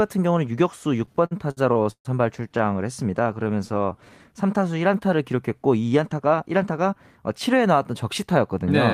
같은 경우는 유격수 6번 타자로 선발 출장을 했습니다. 그러면서 3타수 1안타를 기록했고 2안타가 1안타가 7회에 어, 나왔던 적시타였거든요. 네.